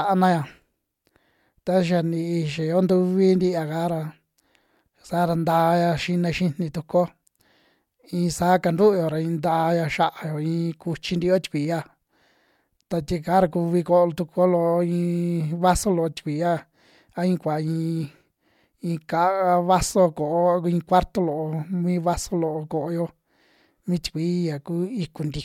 nta'anaya taxa ntii xa yoo ntuvi ntia'ka ra, saa ra ntaya xina xini tukuo iin saa kantuyo ra in taya xia'ayo, iin kuchi ntiiyo tikui'ya ta tie'ka ra kuvi koo tukuo loo iin vaso loo tikui'a a iin kuva iin, in ka'a vaso koo a ku in cuarto loo mi vaso loo ko'oyo mi tikui ya ku iku